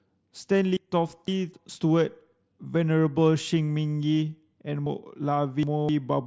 Stanley Toft Stewart Venerable Shi Ming Yi and Moulavi Babu